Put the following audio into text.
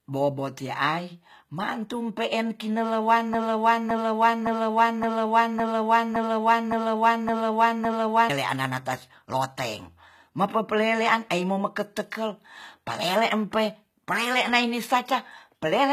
bo-bobotia'i mantu peen kinelewan anana tas loteng mapepelean aimo meker tekel palele pe palele naeni saca pelele